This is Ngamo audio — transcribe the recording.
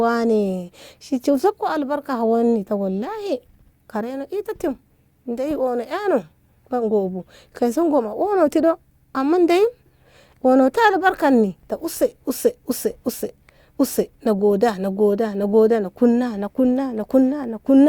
wane shi sub ko albarka hawonni karaino inni tim ndeyi ono ƙano kaiso ngo a ono ti ƙo amma ndeyi onoti albarkanni ta use use use na goda na goda na goda na kunna na kunna na kunna na kunna